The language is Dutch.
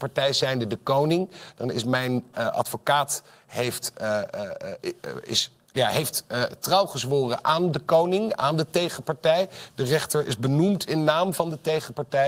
tegenpartij zijnde de koning. Dan is mijn eh, advocaat heeft, is ja, heeft eh, trouw gezworen aan de koning, aan de tegenpartij. De rechter is benoemd in naam van de tegenpartij.